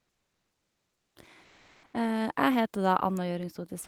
Jeg heter da Anna Jørgensdotter